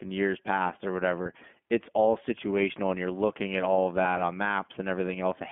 in years past or whatever it's all situational and you're looking at all of that on maps and everything else